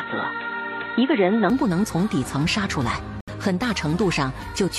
则。一个人能不能从底层杀出来，很大程度上就取